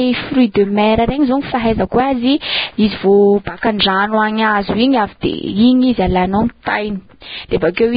fruits de mer regny zao ny fahaizako azy, izy vao baka an-drano agny azo iny avy de iny izy alànao ny tainy. De bakeo